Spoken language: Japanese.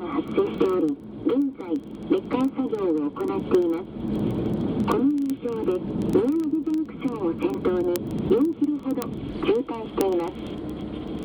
が発生しており現在劣化作業を行っていますこの影響で宮城ジャンクションを先頭にほど渋滞しています次に